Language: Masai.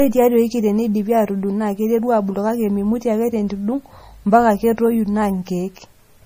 tiatua ewiki teneidipi aatudung naa keiteru aabulu kake mimutie ake etundung' mpaka amu ketoyu naa nkeek.